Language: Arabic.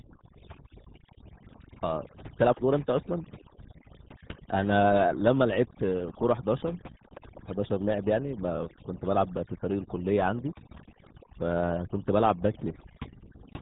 بتلعب كوره انت اصلا انا لما لعبت كوره 11 11 لاعب يعني ما ف- كنت بلعب بقى في فريق الكلية عندي فكنت بلعب باك ليفت